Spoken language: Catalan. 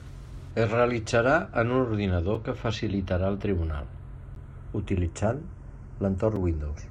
Es realitzarà en un ordinador que facilitarà el tribunal, utilitzant l'entorn Windows.